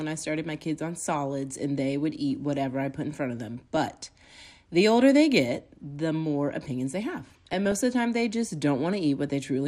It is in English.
when I started my kids on solids and they would eat whatever I put in front of them. But the older they get, the more opinions they have. And most of the time, they just don't want to eat what they truly